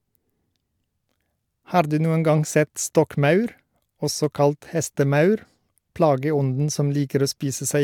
Har du noen gang sett stokkmaur, også kalt hestemaur , plageånden som liker å spise seg